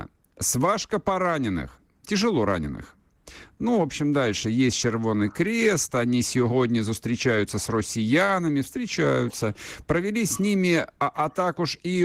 з важко поранених, тяжело раненых. Ну, в общем, дальше есть Червоный Крест, они сегодня встречаются с россиянами, встречаются, провели с ними, а, а також и,